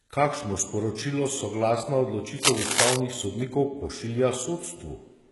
Kakšno sporočilo soglasna odločitev ustavnih sodnikov pošilja sodstvu?